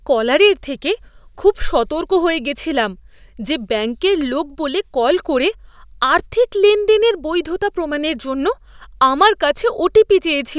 কলারের থেকে খুব সতর্ক হয়ে গেছিলাম যে ব্যাংকের লোক বলে কল করে আর্থিক লেনদেনের বৈধতা প্রমাণের জন্য আমার কাছে ওটিপি চেয়েছিল।